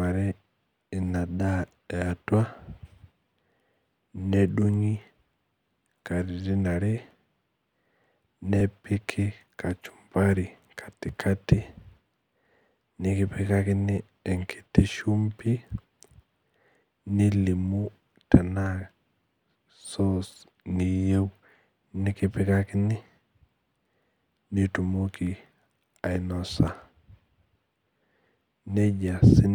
inasaa eatua nedungu katitin are nepiki kachunbari katikati nekipikakini enkitibshumbi nilimu nikipikakini nitumokibainosa nejia sininye.